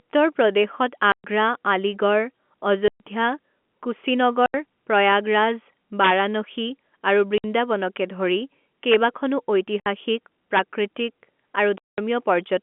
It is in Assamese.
উত্তৰ প্ৰদেশতআগ্ৰা, আলিগড়, অযোধ্যা, কুশীনগৰ, প্ৰয়াগৰাজ, বাৰাণসী আৰু বৃন্দাবনকে ধৰি কেইবাখনো ঐতিহাসিক, প্ৰাকৃতিক আৰু ধৰ্মীয় পৰ্যটন